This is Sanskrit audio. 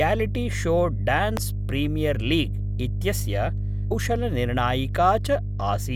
Reality show Dance Premier League इत्यस्य कौशलनिर्णायिका च आसीत्।